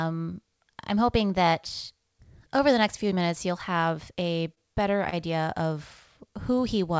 um, I'm hoping that over the next few minutes you'll have a better idea of who he